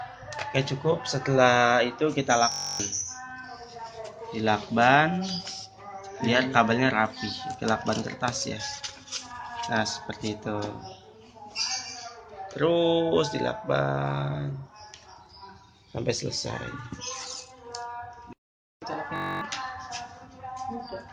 Oke, cukup. Setelah itu kita lakban. Dilakban lihat kabelnya rapi kelakban kertas ya nah seperti itu terus dilakban sampai selesai